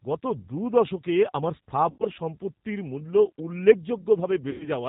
গত দুই দশকে আমার স্থাবর সম্পত্তির মূল্য উল্লেখযোগ্যভাবে বেড়ে যাওয়ায়